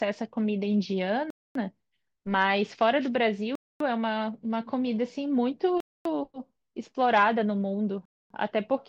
acesso à comida indiana, mas fora do Brasil é uma, uma comida, assim, muito explorada no mundo, até